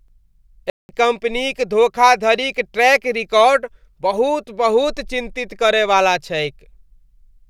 कम्पनीक धोखाधड़ीक track record बहुत बहुत चिंतित करय वाला छैक।